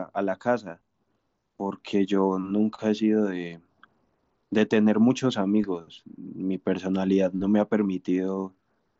a la casa, porque yo nunca he sido de, de tener muchos amigos. Mi personalidad no me ha permitido